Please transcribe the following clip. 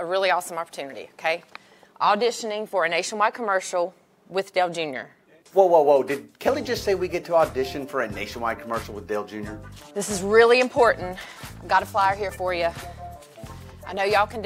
a really awesome opportunity, okay? Auditioning for a nationwide commercial with Dale Jr. Whoa, whoa, whoa. Did Kelly just say we get to audition for a nationwide commercial with Dale Jr.? This is really important. I've got a flyer here for you. I know y'all can